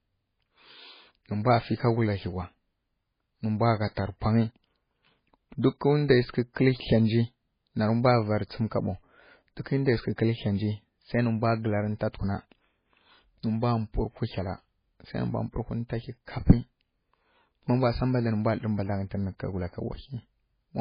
nǝ mbwa fǝ kagula hyi kwa, nǝ mbwa gha nta rǝ pwangǝ dukǝ ndwai sǝghǝ kǝ́lǝ́ hya nji nai mbwa vara tsǝm kaɓo dukǝ ndai sǝghǝ kǝ́lǝ́ thla nji sai nǝ mbwa sǝghǝ kǝ́lǝ́ nta tukuna, nǝ mbwa mpurǝ hwi nta má mbwa sa mbandli nǝ mbwa lǝrǝ mbandla ghǝtǝn nǝ kagula kaɓo hyi, ma